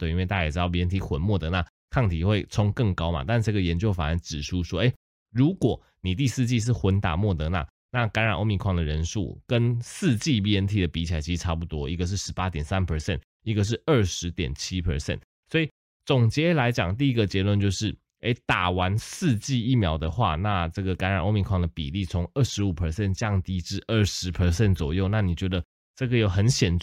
对，因为大家也知道 B N T 混莫德纳抗体会冲更高嘛。但这个研究反而指出说，哎，如果你第四剂是混打莫德纳，那感染 Omicron 的人数跟四剂 B N T 的比起来其实差不多，一个是十八点三 percent。一个是二十点七 percent，所以总结来讲，第一个结论就是，哎，打完四剂疫苗的话，那这个感染欧米 i 的比例从二十五 percent 降低至二十 percent 左右，那你觉得这个有很显